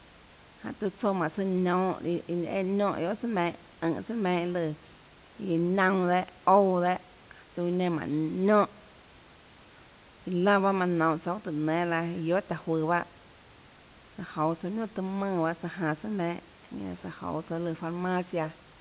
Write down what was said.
Jánhå tiuã tsouã mánhå søã niounhå eã niónhã sùà meinhâ ùnhå sùà meinhâ lùã iã naunã dehâ ouã dehâ tiuã iã nenã mánhå niónhã iã laã bahâ manã nounhå tsouã guiohà tùhå nénâ laã iã guiohà taã juøå bahâ iã jouå tsouã niunà taã mùnã bahâ iã janå sùà meinhâ tsaã jouå tsouã iâ lùã farmacia